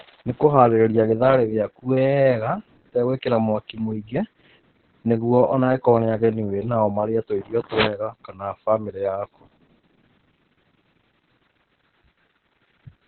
Nĩ kũharĩria gĩtharĩ gĩaku wega ũtegwĩkĩra mwaki mũingĩ, nĩguo ona angĩkorwo nĩ ageni wĩ nao mare tũirio twega kana bamĩrĩ yaku.